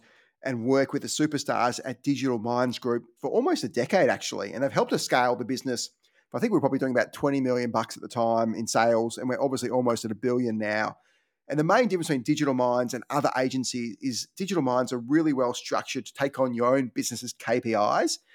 and work with the superstars at Digital Minds Group for almost a decade actually, and they've helped us scale the business. I think we we're probably doing about 20 million bucks at the time in sales, and we're obviously almost at a billion now. And the main difference between Digital Minds and other agencies is Digital Minds are really well structured to take on your own business's KPIs.